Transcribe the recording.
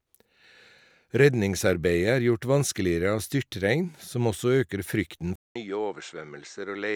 Redningsarbeidet er gjort vanskeligere av styrtregn, som også øker frykten for nye oversvømmelser og